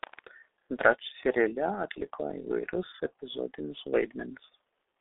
Dratch seriale atliko įvairius epizodinius vaidmenis.